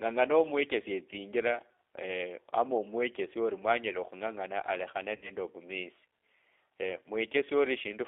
Ngangana omwechesie etsinjila ama omwekhesie mwanye la okhungangana alakhane nende ovumesi. Mwechesie or eshindu